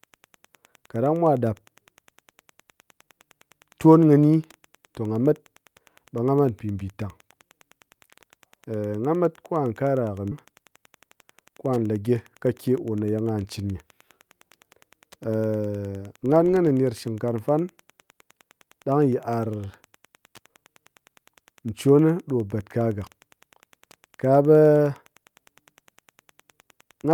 kaɗang mwa ɗap ton kɨni to gha mat, ɓe gha mat mpi bitang gha mat ko gha kara ko gha le gyɨ kake o ne ye gha chin nyi ghan ghan ner shɨk nkarng fan ɗang yit'ar nchon ɗo bad ka gák ka be gha